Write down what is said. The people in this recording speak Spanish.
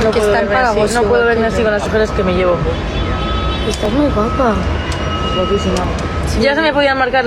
no que están para No puedo verme así con las ojeras que me llevo. Estás muy guapa. Guapísima. Ya se me podían marcar